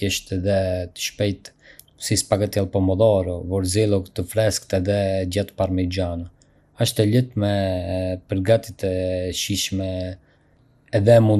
thjeshtë edhe të shpejtë, si spaghetti me pumdora, borzilok të freskët edhe djathë parmigiano. Asht e lehtë me e përgatitë, e shijshme edhe mund